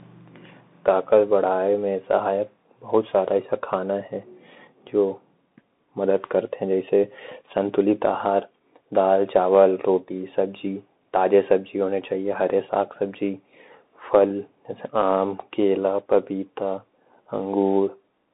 ताकत बढ़ाए में बहुत सारा संतुलित आहार है। जो उपयोगी साबित होयल। दाल चावल सब्जी, फल में आम, केला,